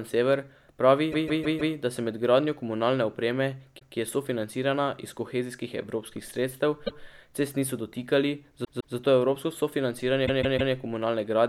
Sever pravi, da se med gradnjo komunalne opreme, ki je sofinancirana iz kohezijskih evropskih sredstev, cest niso dotikali, zato evropsko sofinanciranje komunalne